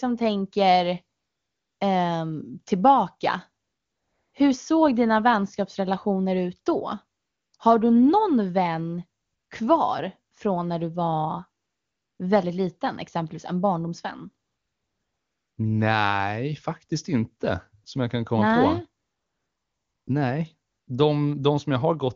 tänker eh, tillbaka? Hur såg dina vänskapsrelationer ut då? Har du någon vän kvar från när du var väldigt liten, exempelvis en barndomsvän? Nej, faktiskt inte, som jag kan komma Nej. på. Nej. De, de som jag har gått